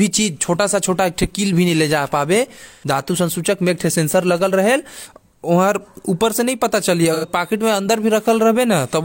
पता लगा